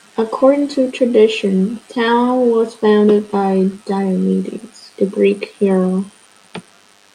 According to tradition, the town was founded by Diomedes, the Greek hero.